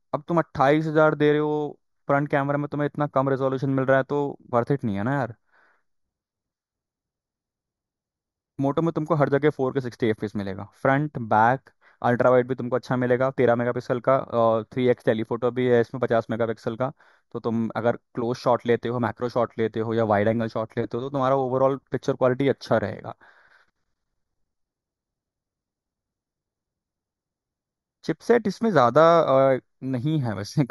अब तुम अट्ठाईस हज़ार दे रहे हो फ्रंट कैमरा में तुम्हें इतना कम रेजोल्यूशन मिल रहा है तो वर्थ इट नहीं है ना यार। मोटो में तुमको हर जगह फोर के सिक्सटी एफ मिलेगा फ्रंट बैक अल्ट्रा वाइड भी तुमको अच्छा मिलेगा तेरह मेगापिक्सल का थ्री एक्स टेलीफोटो भी है इसमें पचास मेगापिक्सल का तो तुम अगर क्लोज शॉट लेते हो मैक्रो शॉट लेते हो या वाइड एंगल शॉट लेते हो तो तुम्हारा ओवरऑल पिक्चर क्वालिटी अच्छा रहेगा चिपसेट इसमें ज़्यादा अ, नहीं है वैसे